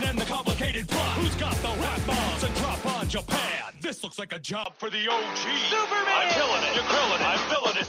and the complicated plot? Who's got the rap bombs and drop on Japan? This looks like a job for the OG. Superman! I'm killing it, you're killing it. I'm villainous to